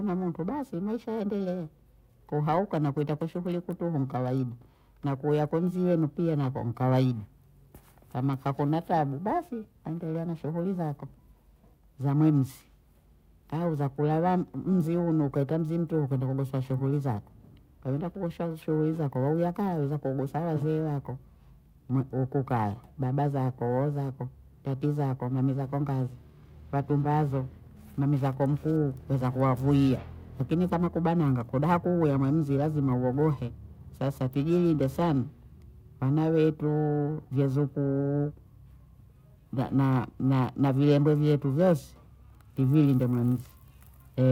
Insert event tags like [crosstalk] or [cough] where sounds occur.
na mtu basi Maisha yaendelea, kuhauka na kuita kushughuli nkutuhu ni kawaida na kuwiya kwa mzi wenu pia nako ni kawaida, kama kakuna tabu basi waendelea na shughuli zako za mwemsi au za kula [hesitation] wa- mzi huno kaeta mzi mtuhu kwenda kugosowa shughuli zako, kaenda kuosha uso wenzako wauya kaya, wenzako wagosa wazee wako [hesitation] mwe- huku kaya, baba zako, oho zako, tati zako, nani zako ngazi twatumabazi mamii zako mkuu za kuwavuyia akini kama kubananga kudaha kuhuwiya mwe mzi lazima uogohe, sasa tijilinde sana wana [hesitation] wetuuu vyazukuu naa- na vilembwe vyetu vyose tuvilinde mwe msi